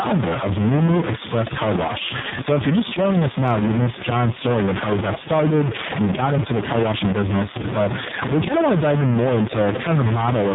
founder of Moo Moo Express Car Wash. So if you're just joining us now, you missed John's story of how he got started and he got into the car washing business, but we kind of want to dive in more into kind of the model